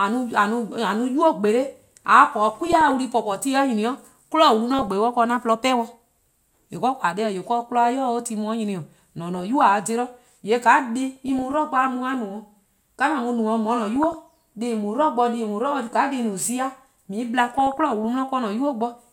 :a no ;nynuu: :gbolo+ :a po 'kwi-a wlu+ po :pooo:, :mor ti nyni 'o 'kwi'nehbo: wlu-dih mor 'on 'bor-dih 'o dih :yee' 'an :porluh-' dih. Because :eh :korn dhih-eh 'wee' 'de 'kmo-a ybei' ti-a mu 'o :nyni mor-: 'dekorn: :an-a'a: nynuu: :mor a :dhe-dih :yee' :ka deh-a mu-a 'dlu bo mu-eh no-' :ka :an mu no-' :on 'ye :an-a'a: 'nynuu: deh+ :en mu-a 'dlu bo:en mu-a 'dlu bo, :ka deh+ no-a zi-a 'de :on 'ye-ih bla 'de 'kwi'nehbo: wlu 'de 'de :an-a'a: 'nynuu: bo